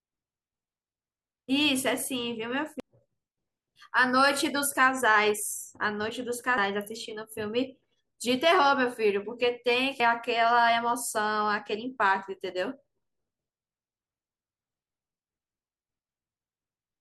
Isso, é sim, viu, meu filho? A Noite dos Casais. A Noite dos Casais, assistindo um filme de terror, meu filho, porque tem que aquela emoção, aquele impacto, entendeu?